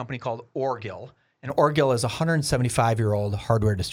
company called Orgill, and Orgill is a 175 year old hardware